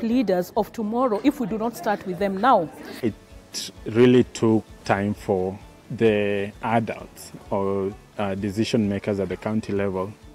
leaders of tomorrow if we do not start with them now? It really took time for the adults or uh, decision makers at the county level